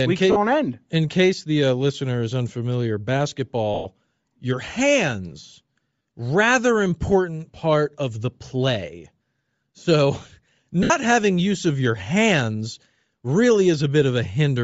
weeks on end. In case the uh, listener is unfamiliar, basketball, your hands, rather important part of the play. So, not having use of your hands really is a bit of a hindrance